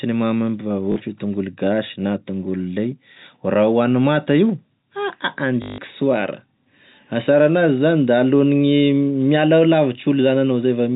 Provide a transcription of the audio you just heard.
maha membo vava, ohatry hoe tongolo gasy zany na tongolo lay raha hohany manta io ha ndreky sy ohara mahasara anazy zany da alohany gne mialao lavitry olo zany anao raha